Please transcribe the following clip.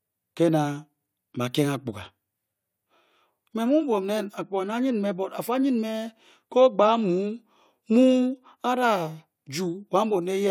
apkorga but afar yen we ko bamu ara gu aan bonel